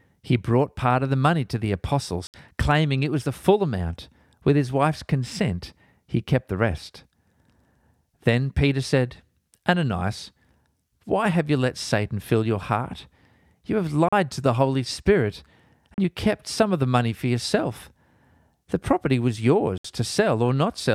He brought part of the money to the apostles, claiming it was the full amount. With his wife's consent, he kept the rest. Then Peter said, Ananias, why have you let Satan fill your heart? You have lied to the Holy Spirit, and you kept some of the money for yourself. The property was yours to sell or not sell